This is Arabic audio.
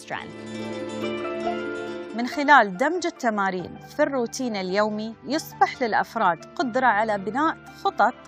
strength. من خلال دمج التمارين في الروتين اليومي يصبح للأفراد قدرة على بناء خطط